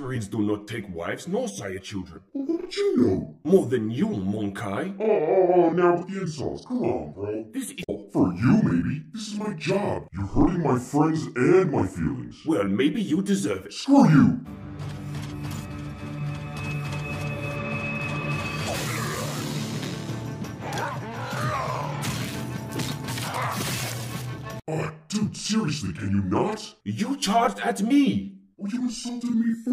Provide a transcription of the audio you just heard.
Marines do not take wives nor sire children. Well, what would you know? More than you, Mon-keigh. Oh, oh, oh, oh now with the insults. Come on, bro. This is war. For you, maybe. This is my job. You're hurting my friends and my feelings. Well, maybe you deserve it. Screw you. Uh, dude, seriously, can you not? You charged at me! Oh, you insulted me